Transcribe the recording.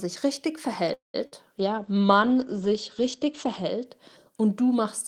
sich richtig verhält ja, Mann sich richtig verhält und du machst